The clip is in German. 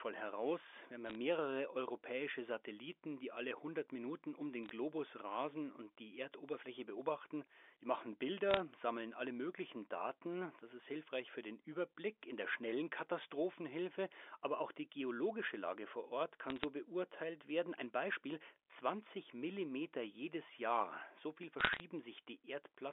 heraus. Wir haben mehrere europäische Satelliten, die alle 100 Minuten um den Globus rasen und die Erdoberfläche beobachten. Die machen Bilder, sammeln alle möglichen Daten. Das ist hilfreich für den Überblick in der schnellen Katastrophenhilfe. Aber auch die geologische Lage vor Ort kann so beurteilt werden. Ein Beispiel 20 Millimeter jedes Jahr. So viel verschieben sich die Erdplatten